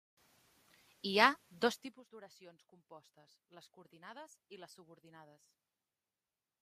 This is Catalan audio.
Hi ha dos tipus d'oracions compostes: les coordinades i les subordinades.